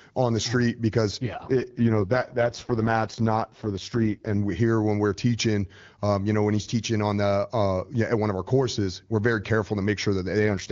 on the street because yeah. It, you know that that's for the mats not for the street and we, here when we're teaching um, you know when he's teaching on the uh, yeah, at one of our courses we're very careful to make sure that they understand